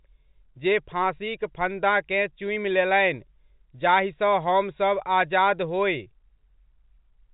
जे फाँसीक फन्दाकेँ चूमि लेलनि, जाहिसँ हमसभ आजाद होय।